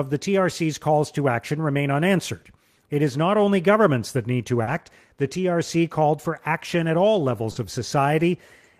the TRC's calls to action remain unanswered. It is not only governments that need to act. The TRC called for action at all levels of society.